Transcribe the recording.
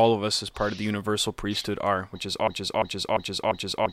all of us as part of the universal priesthood are, which is